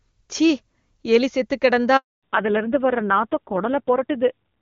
சீ ! எலி செத்து கிடந்தா அதிலிருந்து வர நாத்தம் குடல புரட்டுது.